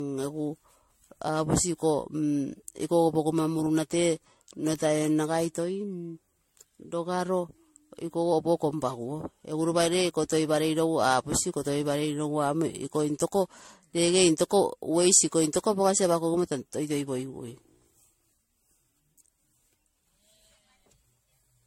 aposi iko, ikogo pogomma muruna tee rogaro ikogo opo kompagui egu ropa ree iko toiparei rogu, aposi toipareirogu, ways iko intoko apagasi apakogimo toitoipogigui.